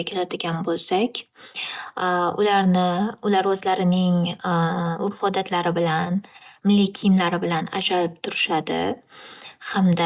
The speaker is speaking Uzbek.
keladigan bo’lsak, ularni ular ozlarining urf- odatlari bilan milliy kiyimlari bilan ajralib turishadi hamda